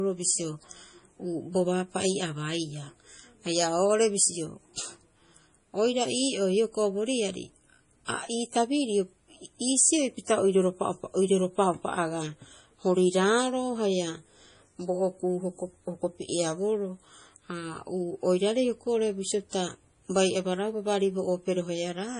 bisio bo baapa'i a baiia haia oo'ore bisio oira ii'oo hioko'i bo riari, ha ii tabirio, iisioi pita o iroropa'upa o iroropa'upa agaa horiraaroo haia bo okuu hoko hoko pi'eaboroo. Ha uu, oiraarei hioko'i oo'ore bisio pita bai abaraauba baari bo oope rohearaarei,